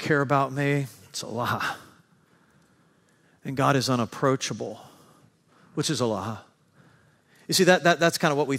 care about me. It's a lie. And God is unapproachable, which is a lie. You see, that, that, that's kind of what we